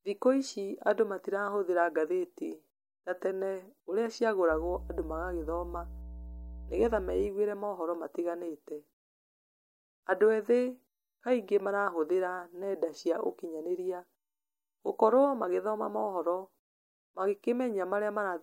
Thikũ ici andũ matirahũthĩra ngathĩti ta tene ũrĩa ciagũragwo andũ magagĩthoma, nĩgetha meigwĩre mohoro matiganĩte, andũ ethĩ kaingĩ marahũthĩra nenda cia ũkinyanĩria, gũkorwo magĩthoma mohoro, magĩkĩmenya marĩa marathiĩ